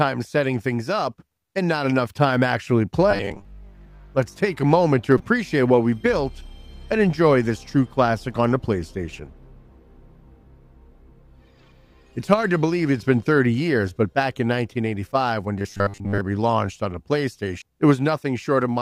time setting things up and not enough time actually playing. Let's take a moment to appreciate what we built and enjoy this true classic on the PlayStation. It's hard to believe it's been 30 years, but back in 1985, when Destruction Derby launched on the PlayStation, it was nothing short of